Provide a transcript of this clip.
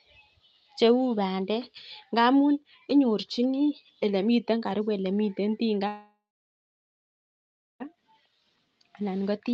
cheu bandek, ngamun inyorchini elemitei karibu elemitei tinga. Yun bo